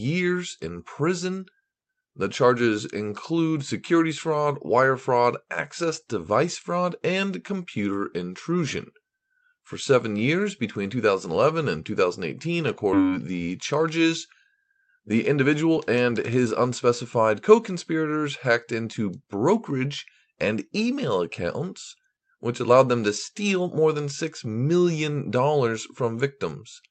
years in prison. The charges include securities fraud, wire fraud, access device fraud, and computer intrusion. For seven years between 2011 and 2018, according to the charges, the individual and his unspecified co conspirators hacked into brokerage and email accounts which allowed them to steal more than $6 million from victims.